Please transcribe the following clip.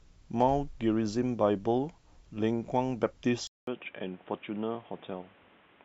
Mount Gerizim Bible Leng Kwang Baptist Church and Fortuna Hotel